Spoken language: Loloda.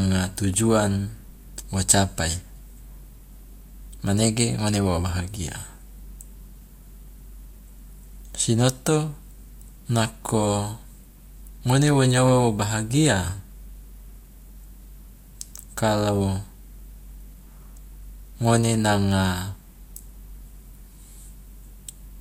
nanga tujuan wo capai manege ngone wo bahagia, sinoto nako ngone wo nyawa wo bahagia kalau ngone nanga